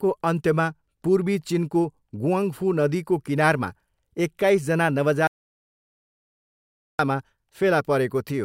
अन्त्यमा पूर्वी चिनको गुआङ्गफू नदीको किनारमा एक्काइसजना नवजात अवस्थामा फेला परेको थियो।